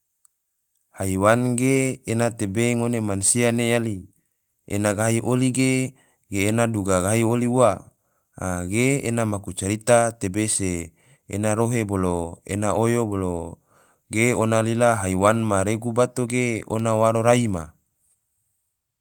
Haiwan ge ena tebe ngone mansia ne yali, ena gahi oli ge, ena duga gahi oli ua, a ge ena maku carita tebe se ena rohe bolo, ena oyo bolo, ge ona lila haiwan ma regu bato ge ona waro rai ma.